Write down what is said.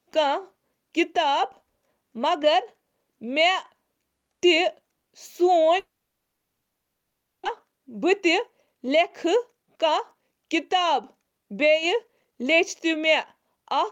کانٛہہ کِتاب لیٚچھمٕژ، تہٕ أمۍ کٔر مےٚ متٲثر! مےٚ کوٚر اکھ کِتاب لیکھنُک فٲصلہٕ۔ مگر مےٚ لیچھ اکھ